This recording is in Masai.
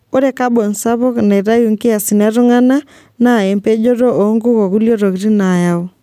Ore kabon sapuk naitayu nkiasin e tung'ani naa empejoto oonkuk okulie tokitin nayau.